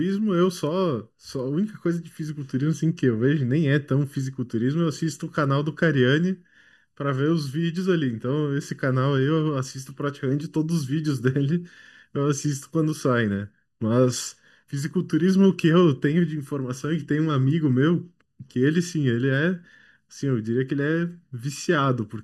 eu só, só, a única coisa de fisiculturismo, assim, que eu vejo, nem é tão fisiculturismo, eu assisto o canal do Cariani, para ver os vídeos ali. Então, esse canal aí eu assisto praticamente todos os vídeos dele, eu assisto quando sai, né? Mas fisiculturismo, é o que eu tenho de informação é que tem um amigo meu que ele sim, ele é, sim, eu diria que ele é viciado, porque